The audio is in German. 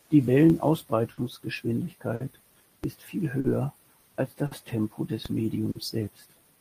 Die Wellenausbreitungsgeschwindigkeit ist viel höher als das Tempo des Mediums selbst.